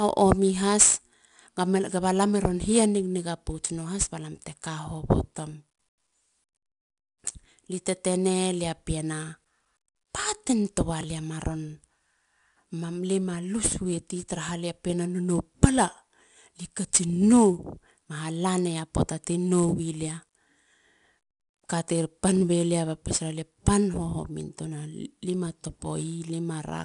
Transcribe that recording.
omi has goba lami ron hia niganiga potsnua has ba lam te kahobotom. li tetene. lia pien ah patin tua. mam li maron lus weit yi. taraha lia pien a nono pala. li katsin nou. li maron halaneya puata tinowi lia. kati pan belia. ba pesaralia pan hohomin. tuanalima topoyi. lima